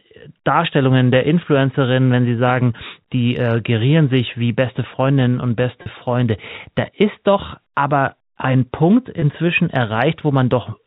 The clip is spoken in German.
Darstellungen der Influencerinnen, wenn sie sagen, die äh, gerieren sich wie beste Freundinnen und beste Freunde, da ist doch aber ein Punkt inzwischen erreicht, wo man doch